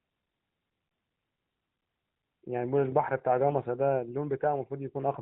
يعني بيقول البحر بتاع جمصة ده اللون بتاعه المفروض يكون أخضر